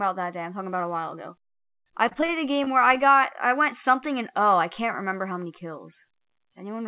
about that day. I'm talking about a while ago. I played a game where I got I went something and oh, I can't remember how many kills. Does anyone